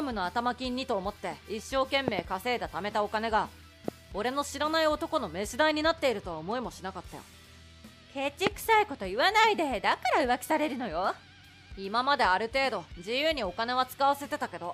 ムの頭金にと思って一生懸命稼いだ貯めたお金が俺の知らない男の飯代になっているとは思いもしなかったよケチくさいこと言わないでだから浮気されるのよ今まである程度自由にお金は使わせてたけど